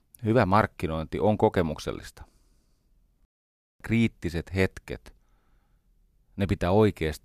Hyvä markkinointi on kokemuksellista. kriittiset hetket, ne pitää oikeasti